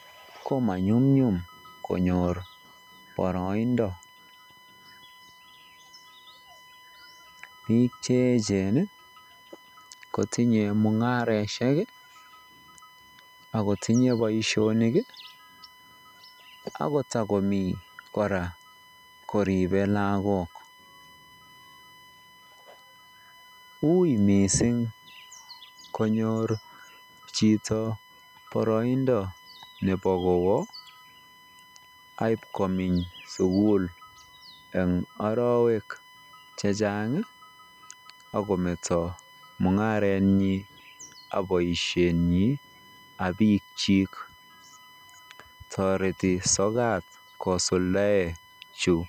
ko manyumnyum konyor boroindo, biik che echen kotinye mungaroshek ak kotinye boishonik ak kotokomi koribe kora lakok, uii mising konyor chito boroindo kowoo aiib komeny sukul eng orowek chechang ak kometo mungarenyin ak boishenyin ak biikyik, toreti sokat kosuldaen chu